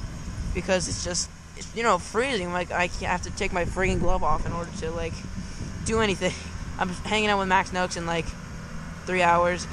because it's just it's just you know freezing. Like I have to take my frigging glove off in order to like do anything. I'm hanging out with Max Noakes in like three hours,